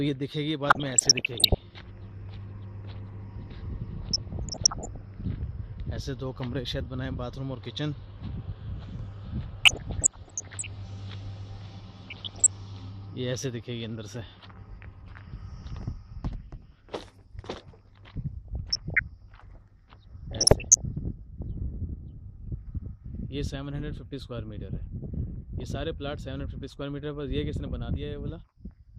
ये दिखेगी बाद में ऐसे दिखेगी ऐसे दो कमरे शायद बनाए बाथरूम और किचन ये ऐसे दिखेगी अंदर से ऐसे ये 750 स्क्वायर मीटर है ये सारे प्लाट 750 स्क्वायर मीटर है बस ये किसने बना दिया है बोला